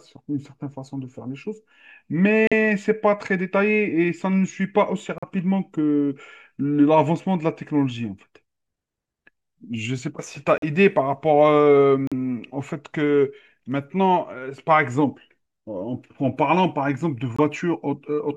cer- une certaine façon de faire les choses, mais c'est pas très détaillé et ça ne suit pas aussi rapidement que l'avancement de la technologie, en fait. Je sais pas si tu as idée par rapport euh, au fait que maintenant, euh, par exemple, en, en parlant par exemple de voitures aut- euh,